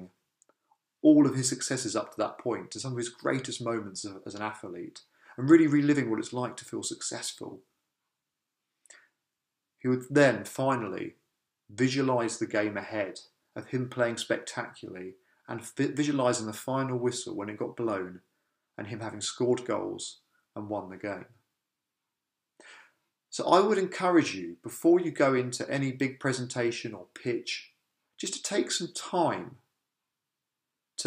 all of his successes up to that point, to some of his greatest moments as an athlete, and really reliving what it's like to feel successful. He would then finally visualize the game ahead of him playing spectacularly and visualizing the final whistle when it got blown and him having scored goals and won the game. So I would encourage you, before you go into any big presentation or pitch, just to take some time